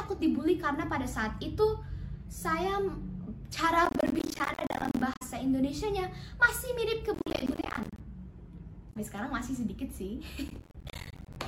takut dibully karena pada saat itu saya cara berbicara dalam bahasa Indonesianya masih mirip ke bule bulean Sampai sekarang masih sedikit sih.